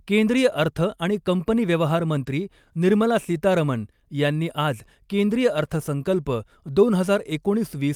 केंद्रीय अर्थ आणि कंपनी व्यवहार मंत्री निर्मला सितारमन यांनी आज केंद्रीय अर्थसंकल्प दोन हजार एकोणीस वीस